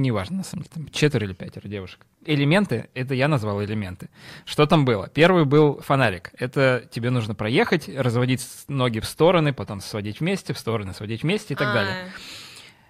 неважно, на самом деле, там четверо или пятеро девушек. Элементы, это я назвал элементы. Что там было? Первый был фонарик. Это тебе нужно проехать, разводить ноги в стороны, потом сводить вместе, в стороны сводить вместе и так А-а-а. далее.